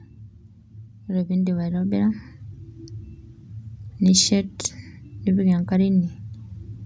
oree pee indipa aitobira, nishet nipik enkare ine